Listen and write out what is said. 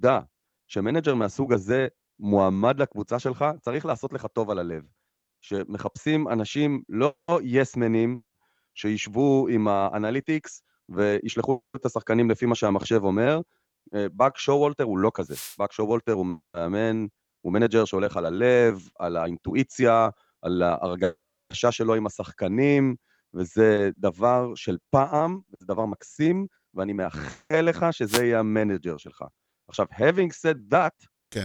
שמנג'ר מהסוג הזה מועמד לקבוצה שלך, צריך לעשות לך טוב על הלב. שמחפשים אנשים לא יסמנים, שישבו עם האנליטיקס וישלחו את השחקנים לפי מה שהמחשב אומר. באג שואו וולטר הוא לא כזה. באג שואו וולטר הוא מאמן, הוא מנג'ר שהולך על הלב, על האינטואיציה, על ההרגשה שלו עם השחקנים, וזה דבר של פעם, זה דבר מקסים, ואני מאחל לך שזה יהיה המנג'ר שלך. עכשיו, having said that, כן.